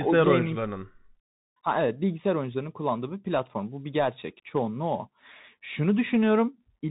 bilgisayar oyuncularının. Ha evet bilgisayar oyuncularının kullandığı bir platform. Bu bir gerçek. Çoğunluğu o. Şunu düşünüyorum.